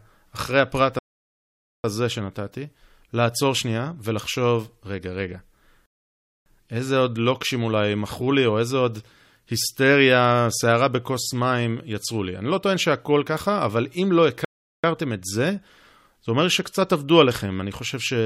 אחרי הפרט הזה שנתתי, לעצור שנייה ולחשוב, רגע, רגע, איזה עוד לוקשים אולי מכרו לי, או איזה עוד היסטריה, סערה בכוס מים יצרו לי. אני לא טוען שהכל ככה, אבל אם לא הכרתם את זה, זה אומר שקצת עבדו עליכם, אני חושב